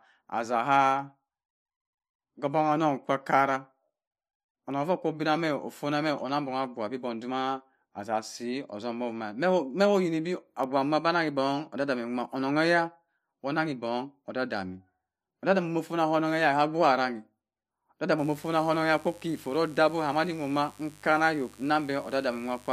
aa obukannon pa akara ononn ovo pinia me atzim abgubha onnan bong bi bong tzuk asa si ohom-ma me oyin bẹ abgubha oki bong odam-dami onnan, onnon keya wo onnan bong odam-odami, odam-odami omo fona ka ononn keya, ka abgubhy rang, odam-odami omo fon ka onnon keya bi kam madin nwohwa ma nkani ayok nn be odam-odami nwo ka